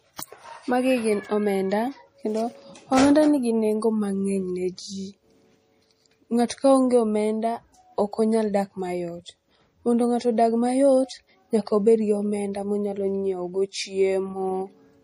Magi gin omenda kendo omenda nigi nengo mang'eny ne jii .Ng'ato koonge omenda ok onyal dak mayot, mondo ng'ato odag mayot nyaka obed gomenda monyalo nyiewo go chiemo